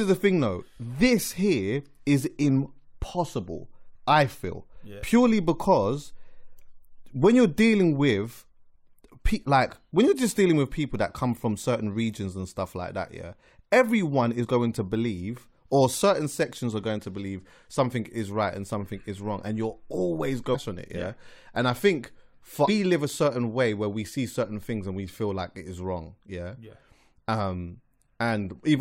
is the thing, though. This here is in impossible, I feel. Yeah. Purely because when you're dealing with pe- like when you're just dealing with people that come from certain regions and stuff like that, yeah, everyone is going to believe or certain sections are going to believe something is right and something is wrong and you're always going clash on it, yeah? yeah. And I think for we live a certain way where we see certain things and we feel like it is wrong, yeah? Yeah. Um and even